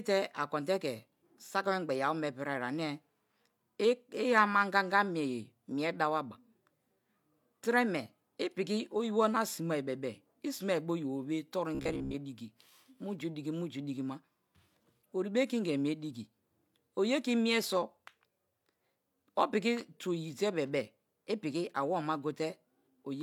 bite akon te ke saki mengba iyawome piri ari ane iya mangaga mieye mie dawaba tireme ipiki oyibo na simaibebe isime oyibobe toru ingeri mie diki munju diki munju dikima oribekinge mie diki oye ke imie so opiki tubo iyitebebe ipiki